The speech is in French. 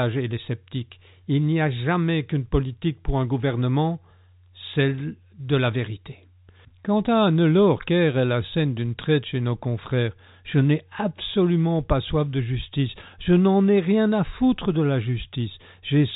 et les sceptiques, il n'y a jamais qu'une politique pour un gouvernement, celle de la vérité. Quant à Anne Kerr est la scène d'une traite chez nos confrères. Je n'ai absolument pas soif de justice. Je n'en ai rien à foutre de la justice. J'ai